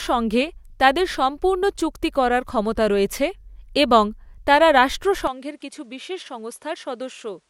রাষ্ট্রসংঘে তাদের সম্পূর্ণ চুক্তি করার ক্ষমতা রয়েছে এবং তারা রাষ্ট্রসংঘের কিছু বিশেষ সংস্থার সদস্য।